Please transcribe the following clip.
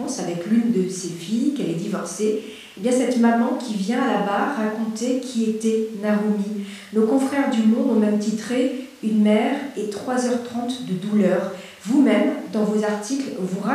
avec l'une de ses filles, qu'elle est divorcée. Eh bien, cette maman qui vient à la barre raconter qui était Narumi. Nos confrères du Monde ont même titré Une mère et 3h30 de douleur. Vous-même, dans vos articles, vous